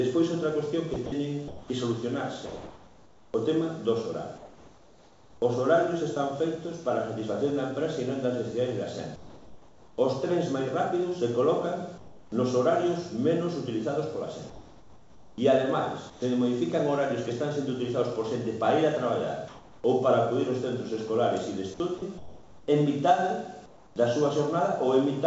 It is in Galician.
despois outra cuestión que teñen que solucionar xa. O tema dos horarios. Os horarios están feitos para a satisfacción da empresa e non das necesidades da xente. Os trens máis rápidos se colocan nos horarios menos utilizados pola xente. E ademais, se modifican horarios que están sendo utilizados por xente para ir a traballar ou para acudir aos centros escolares e de estudio, en mitad da súa xornada ou en